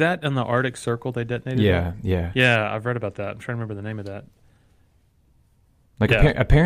that in the Arctic Circle they detonated? Yeah, it? yeah, yeah. I've read about that. I'm trying to remember the name of that. Like yeah. appa- apparently,